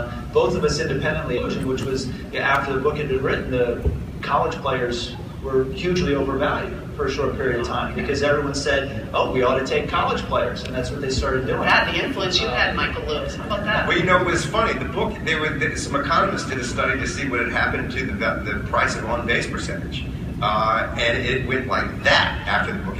both of us independently conclusion, which was after the book had been written, the college players were hugely overvalued for a short period of time because everyone said, oh, we ought to take college players, and that's what they started doing. That the influence you had, uh, Michael Lewis. How about that? Well, you know, it was funny. The book, they were, they, some economists did a study to see what had happened to the, the price of on-base percentage. Uh, and it went like that after the book.